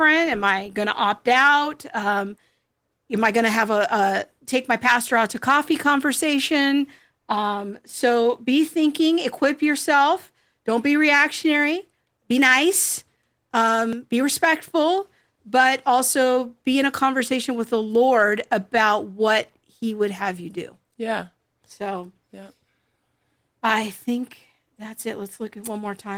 Am I going to opt out? Um, am I going to have a, a, take my pastor out to coffee conversation? Um, so be thinking, equip yourself. Don't be reactionary. Be nice. Um, be respectful, but also be in a conversation with the Lord about what He would have you do. Yeah. So. Yeah. I think that's it. Let's look at one more time